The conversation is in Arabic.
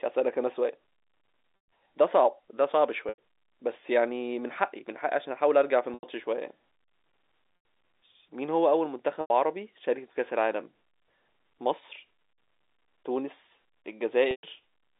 هسألك انا سؤال ده صعب ده صعب شوية بس يعني من حقي من حقي عشان احاول ارجع في الماتش شوية يعني. مين هو اول منتخب عربي شارك في كأس العالم مصر تونس الجزائر